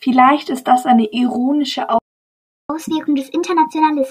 Vielleicht ist das eine ironische Auswirkung des Internationalismus.